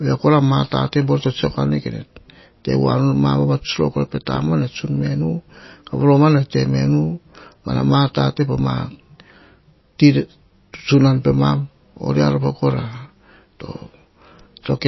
ohia kora amatete buar vere to tsiako kene tevoa nuveni ma vavatuts rova kara petama nene tsun menu. Mana matate pama tsunan pemam oria rovakora to tsiako